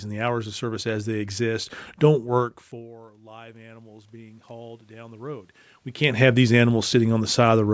and the hours of service as they exist don't work for live animals being hauled down the road. We can't have these animals sitting on the side of the